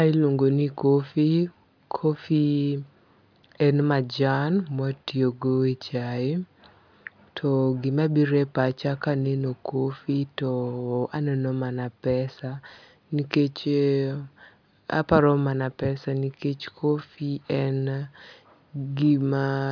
Mailuongo ni coffee, coffee en majan mwatitogo e chai to gimabirepacha kaneno coffee taneno mana pesa nikech aparo mana pesa nikech coffee en gima